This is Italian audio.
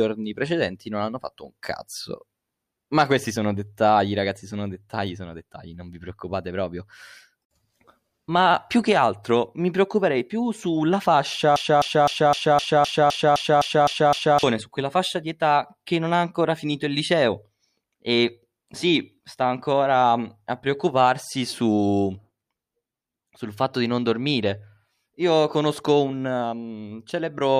giorni precedenti non hanno fatto un cazzo. Ma questi sono dettagli, ragazzi, sono dettagli, sono dettagli, non vi preoccupate proprio ma più che altro mi preoccuperei più sulla fascia persone, su quella fascia di età che non ha ancora finito il liceo e sì, sta ancora mm, a preoccuparsi su, sul fatto di non dormire. Io conosco un um, celebro